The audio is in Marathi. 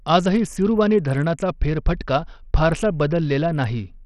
आजही सिरूवानी धरणाचा फेरफटका फारसा बदललेला नाही.